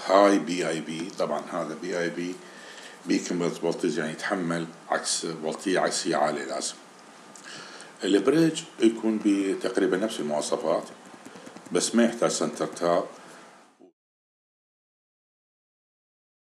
هاي بي اي بي طبعا هذا بي اي بي بيكمل فولتج يعني يتحمل عكس بلطية عكسية عالية لازم البريدج يكون بتقريبا نفس المواصفات بس ما يحتاج سنتر تاب والبي اي بي ريتنج اوف ذا دايود از